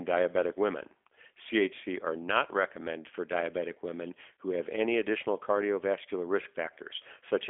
diabetic women. CHC are not recommended for diabetic women who have any additional cardiovascular risk factors, such